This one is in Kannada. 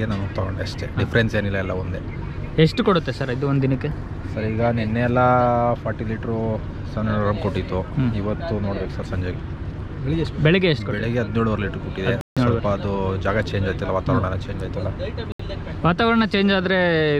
ನಾನು ತೊಗೊಂಡೆ ಅಷ್ಟೇ ಡಿಫ್ರೆನ್ಸ್ ಏನಿಲ್ಲ ಎಲ್ಲ ಒಂದೇ ಎಷ್ಟು ಕೊಡುತ್ತೆ ಸರ್ ಇದು ಒಂದು ದಿನಕ್ಕೆ ಸರ್ ಈಗ ನಿನ್ನೆ ಎಲ್ಲ ಫಾರ್ಟಿ ಲೀಟ್ರು ಸೆವೆನ್ ಹಂಡ್ರೆಡ್ ಕೊಟ್ಟಿತ್ತು ಇವತ್ತು ನೋಡ್ಬೇಕು ಸರ್ ಸಂಜೆಗೆ ಬೆಳಿಗ್ಗೆ ಎಷ್ಟು ಬೆಳಿಗ್ಗೆ ಹದಿನೇಳುವರೆ ಲೀಟ್ರ್ ಕೊಟ್ಟಿದೆ ಸ್ವಲ್ಪ ಅದು ಜಾಗ ಚೇಂಜ್ ಆಯ್ತಲ್ಲ ವಾತಾವರಣ ಚೇಂಜ್ ಆಯ್ತಲ್ಲ ವಾತಾವರಣ ಚೇಂಜ್ ಆದರೆ